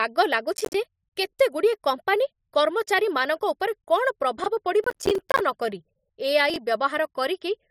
ରାଗ ଲାଗୁଛି ଯେ କେତେଗୁଡ଼ିଏ କମ୍ପାନୀ କର୍ମଚାରୀମାନଙ୍କ ଉପରେ କ'ଣ ପ୍ରଭାବ ପଡ଼ିବ ଚିନ୍ତା ନକରି, ଏ.ଆଇ. ବ୍ୟବହାର କରିକି,